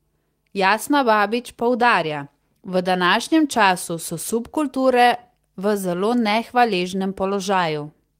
Jasna Babič poudarja: "V današnjem času so subkulture v zelo nehvaležnem položaju.